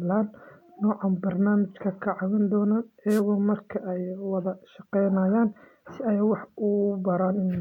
hadlaan nooca barnaamijka ka caawin doona iyaga marka ay wada-shaqeynayaan si ay wax u baraan ilmaha.